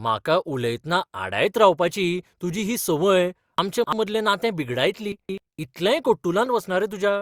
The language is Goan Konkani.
म्हाका उलयतना आडायत रावपाची तुजी ही संवय आमचेमदलें नातें बिगडायतली, इतलेंय कट्टुलांत वचना रे तुज्या?